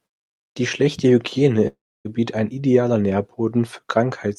die schlechte Hygiene Gebiet ein idealer Nährboden für